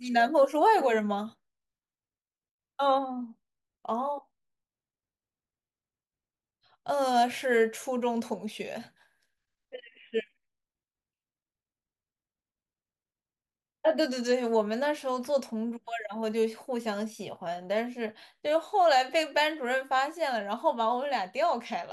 你男朋友是外国人吗？哦哦，呃，是初中同学。啊，对对对，我们那时候做同桌，然后就互相喜欢，但是就是后来被班主任发现了，然后把我们俩调开了。